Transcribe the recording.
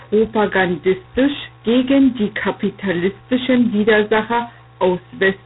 propagandistisch gegen die kapitalistischen Widersacher aus